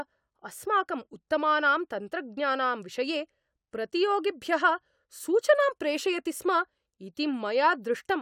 अस्माकम् उत्तमानां तन्त्रज्ञानां विषये प्रतियोगिभ्यः सूचनां प्रेषयति स्म इति मया दृष्टम्।